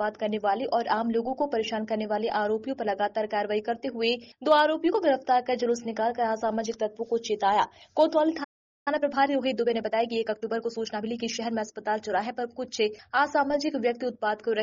उत्पाद करने वाले और आम लोगों को परेशान करने वाले आरोपियों पर लगातार कार्रवाई करते हुए दो आरोपियों को गिरफ्तार कर जुलूस निकालकर असामाजिक तत्वों को चेताया कोतवाली थाना प्रभारी रोहित दुबे ने बताया की एक अक्टूबर को सूचना मिली की शहर में अस्पताल चौराहे पर कुछ असामाजिक व्यक्ति उत्पाद कर